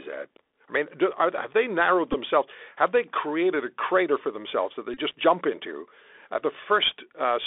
Z? I mean, do, are, have they narrowed themselves? Have they created a crater for themselves that they just jump into at uh, the first uh,